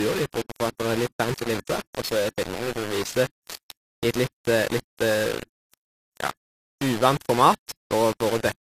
stua di, bortsett fra at der er litt fancy linse, og så er filmene som vi viser, i et litt litt, ja, uvant format for å for å